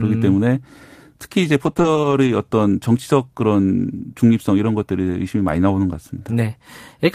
그렇기 때문에 특히 이제 포털의 어떤 정치적 그런 중립성 이런 것들이 의심이 많이 나오는 것 같습니다. 네. 여기까지